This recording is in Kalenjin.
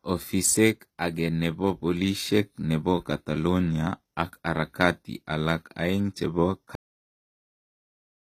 Ofisek age nepo polishek nepo catalonia ak harakati alak aegn chepo ketepen